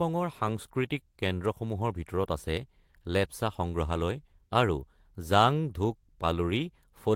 সাংস্কৃতিক কেন্দ্ৰসমূহৰ ভিতৰত আছে, লেপচা সংগ্ৰহালয় আৰু জাং ধোক পালৰি